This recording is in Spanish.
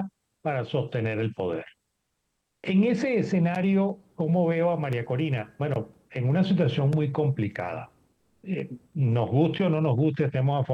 para sostener el poder. En ese escenario, ¿cómo veo a María Corina? Bueno, en una situación muy complicada. Eh, nos guste o no nos guste, estemos a